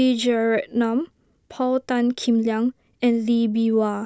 B Jeyaretnam Paul Tan Kim Liang and Lee Bee Wah